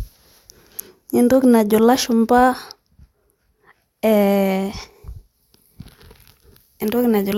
nentoki najo ilashumpa eh entoki najo